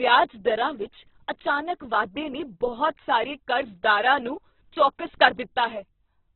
ਵਿਆਜ ਦਰਾਂ ਵਿੱਚ ਅਚਾਨਕ ਵਾਧੇ ਨੇ ਬਹੁਤ ਸਾਰੇ ਕਰਜ਼ਦਾਰਾਂ ਨੂੰ ਚੌਕਸ ਕਰ ਦਿੱਤਾ ਹੈ।